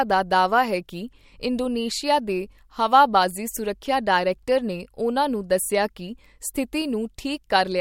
ਦਾ ਦਾਅਵਾ ਹੈ ਕਿ ਇੰਡੋਨੇਸ਼ੀਆ ਦੇ ਹਵਾਬਾਜ਼ੀ ਸੁਰੱਖਿਆ ਡਾਇਰੈਕਟਰ ਨੇ ਉਨ੍ਹਾਂ ਨੂੰ ਦੱਸਿਆ ਕਿ ਸਥਿਤੀ ਨੂੰ ਠੀਕ ਕਰ ਲਿਆ